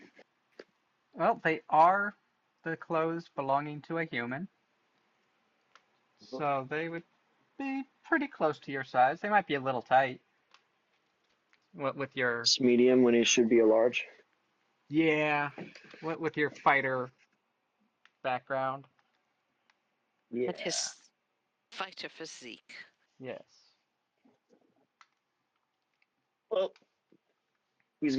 well, they are the clothes belonging to a human. Uh-huh. So they would be pretty close to your size. They might be a little tight. What with your it's medium when it should be a large. Yeah. What with your fighter background. Yeah. And his fighter physique. Yes. Well, he's